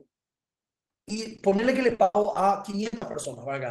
y ponerle que le pago a 500 personas para que